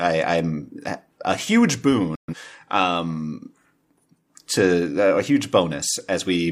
I, am a huge boon um, to uh, a huge bonus as we